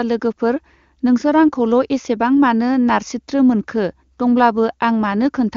लोगोफोर नोंसोर आंखौल एसेबां मानो नारसित्रो मोनखो दंब्लाबो आं मानो